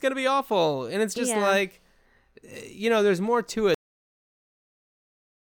gonna be awful, and it's just yeah. like you know, there's more to it grade,